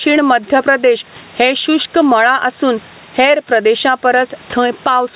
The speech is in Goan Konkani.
मध्य प्रदेश हे शुष्क मळां आसून हेर प्रदेशांपरस थंय पावस